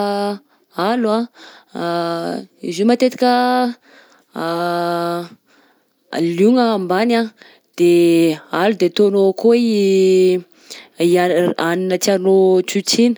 alo anh, izy io matetika liogna ambany anh de alo de ataonao akao i hanina tianao trotriana,